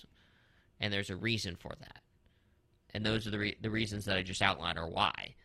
and there's a reason for that and those are the re- the reasons that I just outlined are why.